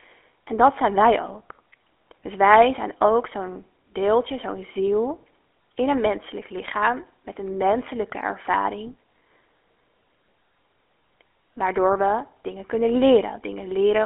En dat zijn wij ook. Dus wij zijn ook zo'n deeltje, zo'n ziel in een menselijk lichaam met een menselijke ervaring waardoor we dingen kunnen leren. Dingen leren